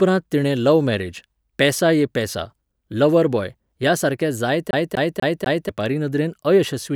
उपरांत तिणें love marriage, Paisa Yeh Paisa, lover boy ह्या सारक्या जायत्या वेपारी नदरेन अयशस्वी